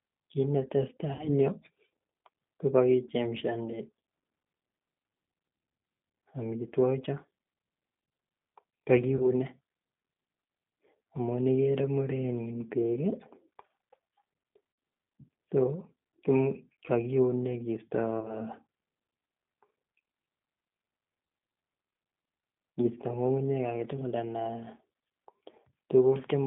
Kit netesetai en yuu kokokichemshoni amitwogik chon, kokokiune amun ikere muren beek ih so kokiune kisto kisto ng'ung'unyek alak tugul anan tuguk